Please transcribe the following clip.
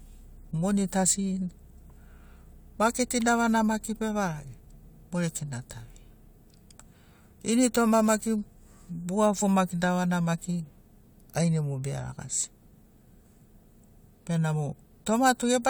moni tu asigina maketi davana maki be varage mo rekena tavi ini toma maki bua fofo davana maki ainai mo bea ragasi benamo toma tu gebasi